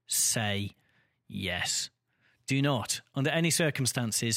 say Yes. Do not, under any circumstances,